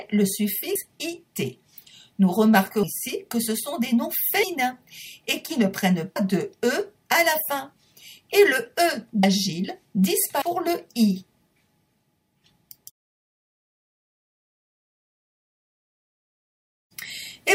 le suffixe IT. Nous remarquerons ici que ce sont des noms féminins et qui ne prennent pas de E à la fin et le E d'agile disparaît pour le I. Et